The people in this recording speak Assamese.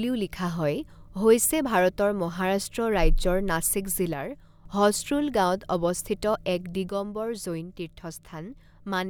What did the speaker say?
বুলিও লিখা হয় হৈছে ভাৰতৰ মহাৰাষ্ট্ৰ ৰাজ্যৰ নাছিক জিলাৰ হছৰুল গাঁৱত অৱস্থিত এক দিগম্বৰ জৈন তীৰ্থস্থান মানে